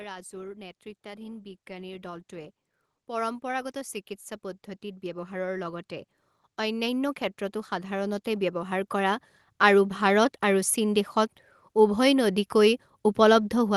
গোবিন্দৰাজুৰ নেতৃত্বাধীন বিজ্ঞানীৰ দলটোৱে পৰম্পৰাগত চিকিত্সা পদ্ধতিত ব্যৱহাৰৰ লগতে অন্যান্য ক্ষেত্ৰতো সাধাৰণতে ব্যৱহাৰ কৰা আৰু ভাৰত আৰু চীন দেশত উভৈনদীকৈ উপলব্ধ হোৱা